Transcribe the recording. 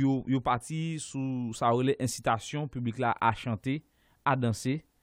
yo sa relais incitation publik là à chanter à danser